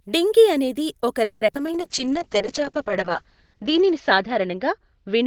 dinghy అనేది ఒక రకమైన చిన్న తెరచాప పడవ, దీనిని సాధారణంగా